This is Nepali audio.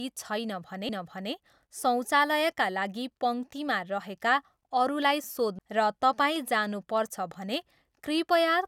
छैन भने, शौचालयका लागि पङ्क्तिमा रहेका अरूलाई सोध्नुहोस्, र तपाईँ जानुपर्छ भने, कृपया